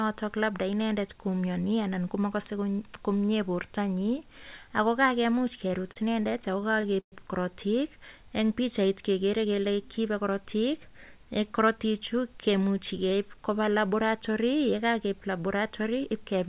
noton labda koumyoni Alan Komokose komnye bortonyin ako kakemuch kerut inendet ako kakeib korotik en bichait kegere kele kibe korotik, korotik Chu kemuche keib Koba laboratory yekakeib laboratory